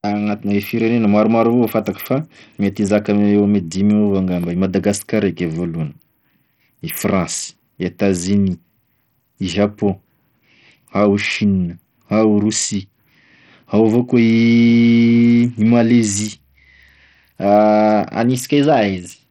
Agnatine firenena maromaro avao e fantako, fa mety hizaka ame eo ame dimy eo ngamba: i Madagasikara eka e voalohany, i Fransy, i Etats Unis, i Japon, ao i China, ao Rosia, ao avao koa i Malaisie, hanisike zay izy.